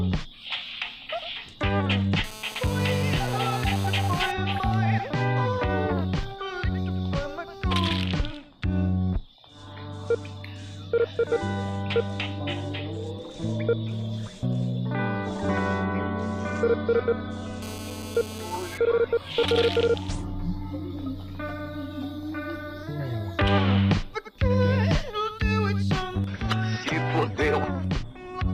poder